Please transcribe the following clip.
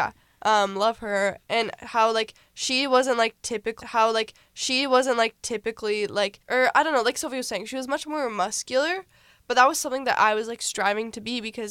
um, love her and how like she wasn't like typically like or I don't know like Sophie was saying she was much more muscular but that was something that I was like striving to be because